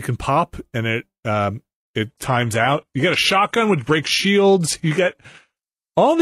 can pop, and it um, it times out. You get a shotgun which breaks shields. You get all